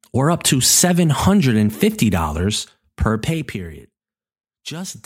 or up to $750 per pay period. Just